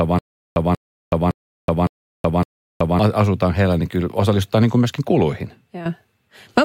asutaan heillä, niin kyllä osallistutaan niin kuin myöskin kuluihin. Joo. Mä